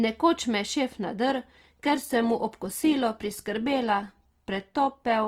Nekoč me je šef nadrl, ker sem mu ob kosilu priskrbela pretopel